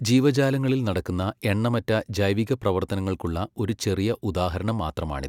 ജീവജാലങ്ങളിൽ നടക്കുന്ന എണ്ണമറ്റ ജൈവികപ്രവർത്തനങ്ങൾക്കുള്ള ഒരു ചെറിയ ഉദാഹരണം മാത്രമാണിത്.